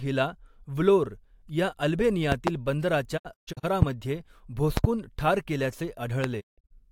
हिला व्लोर या अल्बेनियातील बांद्राच्या शहरामध्ये भोसकून ठार केल्याचे आढळले.